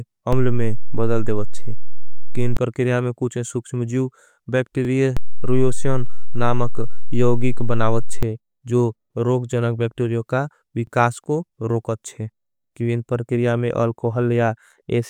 अम्ल में बदल देवत छे। किन विन परकिरिया में कार्बो हैड्रेट्स जैसन सुक्षमजीव। कार्बो हैड्रेट्स की अलकोहल या अम्ल में बदल जाल